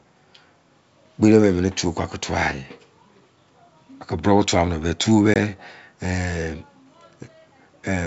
emini